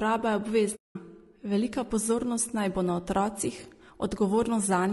Uporaba je obvezna, velika pozornost naj bo na otrocih, odgovornost zanje